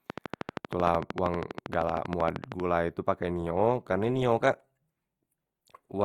Tu la wang galak moat gulai tu pake nio, karne nio kak